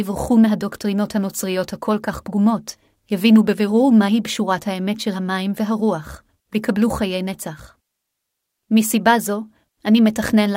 יברחו מהדוקטרינות הנוצריות הכל כך פגומות, יבינו בבירור מהי בשורת האמת של המים והרוח, ויקבלו חיי נצח. מסיבה זו, אני מתכנן